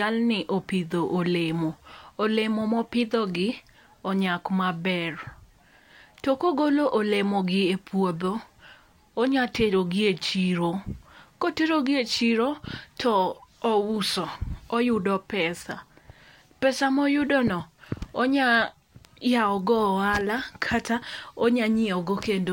jalni opidho olemo, olemo mopidho gi onyak maber. To kogolo olemo gi e puodho onya tero gi e chiro. Kotero gi e chiro to ouso oyudo pesa, pesa moyudo no onya yawo go ohala kata onya nyiewo go kendo